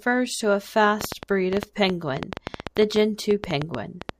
refers to a fast breed of penguin, the gentoo penguin.